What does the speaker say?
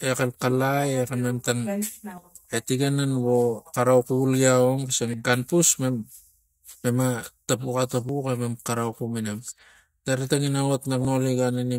exalxalai e xemem tang etikanan vo xarau xuvul gia ong xisang gan pus mema mematapu atapux emem xarau xum gi nang. Tana tangina ot nak noli gan ini